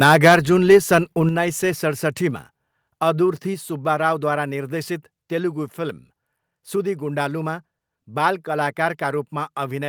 नागार्जुनले सन् उन्नाइस सय सतसट्ठीमा अदुर्थी सुब्बा रावद्वारा निर्देशित तेलुगु फिल्म सुदिगुन्डालूमा बाल कलाकारका रूपमा अभिनय